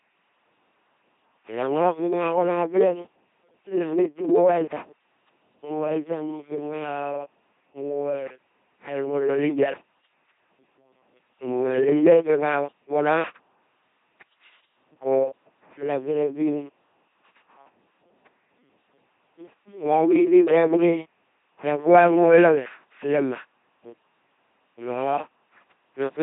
nanga kenga gona peleng nange ti ngial tang. Ngoal tang kenga, ngoal el mola leal. Ngoal leial kenga gona. Ko nang keniang ping, ngangining, ral vonoi neng kuang ngoelave lema. Ko la nang kere